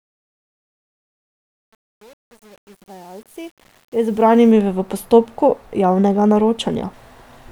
pa da bi bila znana ob sklenitvi pogodb z izvajalci, izbranimi v postopku javnega naročanja.